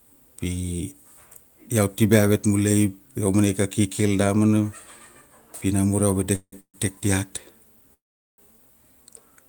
pi pi iau tibe avet mulai raumanaika ika kikil damana pi namur iau vadekdek diat.